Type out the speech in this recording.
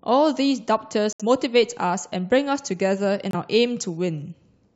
all these doubters motivate us and bring us together in our aim to win